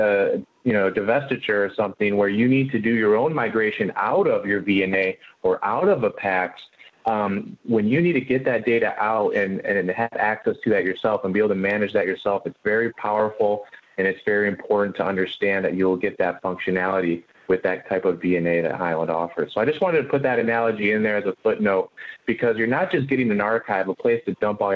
uh, you know divestiture or something, where you need to do your own migration out of your VNA or out of a PACS. Um, when you need to get that data out and, and have access to that yourself and be able to manage that yourself, it's very powerful and it's very important to understand that you'll get that functionality with that type of VNA that Hyland offers. So I just wanted to put that analogy in there as a footnote because you're not just getting an archive, a place to dump all